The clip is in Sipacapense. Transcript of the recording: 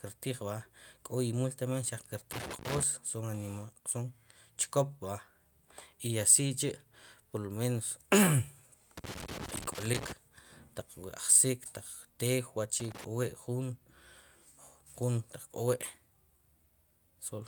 k'olik imul tabien xaq krtij q'oojn son animales chkop verdad y asi k'chi' por lo menos ik'olik taq wa' ajsik teu wachi' k'owi jun, jun taq k'owi' solo